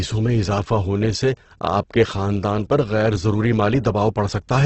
فیسوں میں اضافہ ہونے سے آپ کے خاندان پر غیر ضروری مالی دباؤ پڑ سکتا